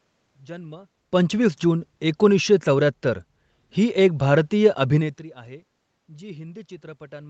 जन्म पंचवीस जून एकोणीसशे चौऱ्यात्तर ही एक भारतीय अभिनेत्री आहे, जी हिंदी चित्रपटांमध्ये